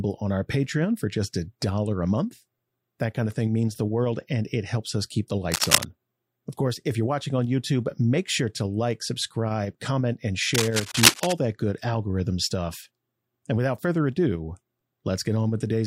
on our Patreon for just a dollar a month. That kind of thing means the world and it helps us keep the lights on. Of course, if you're watching on YouTube, make sure to like, subscribe, comment, and share. Do all that good algorithm stuff. And without further ado, let's get on with today's